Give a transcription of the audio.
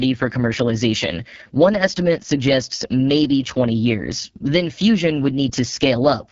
for commercialization. One estimate suggests maybe 20 years. Then fusion would need to scale up,